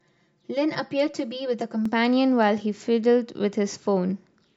Lin appeared to be with a companion while he fiddled with his phone